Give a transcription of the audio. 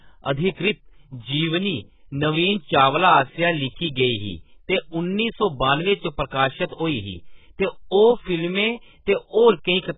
अधिकृत जीवनी नवीन चावला आसेआ लिखी गेई ही ते उन्नी सौ बानुएं च प्रकाशत होई ही, ते ओह् फिल्में ते होर केईं